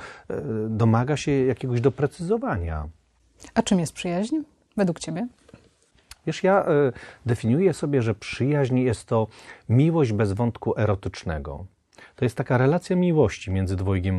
domaga się jakiegoś doprecyzowania. A czym jest przyjaźń? według Ciebie? Wiesz, ja y, definiuję sobie, że przyjaźń jest to miłość bez wątku erotycznego. To jest taka relacja miłości między dwojgiem